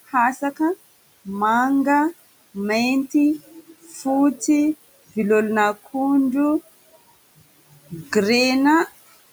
hasaka, manga, mainty, fotsy vilolon'akondro, grénà.